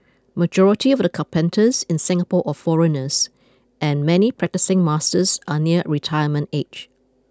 majority of the carpenters in Singapore are foreigners and many practising masters are nearing retirement age